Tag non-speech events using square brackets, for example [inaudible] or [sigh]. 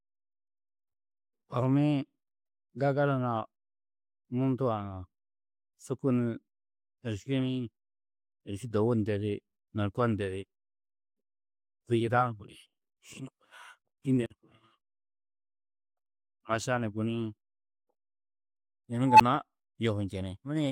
ormi-ĩ gagala nuã mundu aã, su kônuũ êriskeniĩ, êriski dogu ni ndedi, norko ni ndedi, [unintelligible] guniĩ, yî [unintelligible] tînne, maša ni guniĩ, yunu gunna yohu njeni, [unintelligible]